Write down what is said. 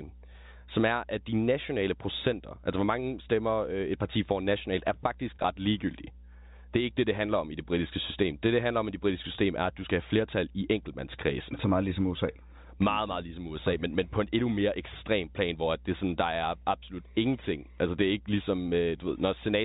som er, at de nationale procenter, altså hvor mange stemmer øh, et parti får nationalt, er faktisk ret ligegyldige. Det er ikke det, det handler om i det britiske system. Det, det handler om i det britiske system, er, at du skal have flertal i enkeltmandskredsen. Så meget ligesom USA. Meget, meget ligesom USA, men, men på en endnu mere ekstrem plan, hvor det er sådan, der er absolut ingenting. Altså det er ikke ligesom, øh, du ved, når senator